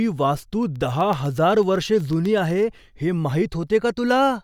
वास्तू दहा हजार वर्षे जुनी आहे हे माहीत होते का तुला?